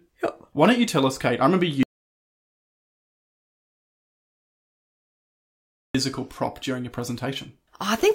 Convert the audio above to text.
Why don't you tell us, Kate? I remember you physical prop during your presentation? I think